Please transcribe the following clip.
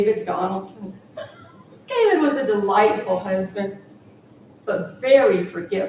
David Donaldson. David was a delightful husband, but very forgetful.